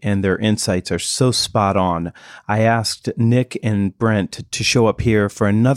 and their insights are so spot on. I asked Nick and Brent to show up here for another